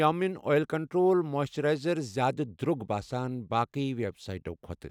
Nivea مٮ۪ن oil control moisturiser زیادٕ درٛوگ باسان باقی ویب سیٹَو کھۄتہٕ